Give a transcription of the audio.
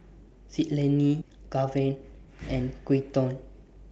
Citlali Gaven and Quinton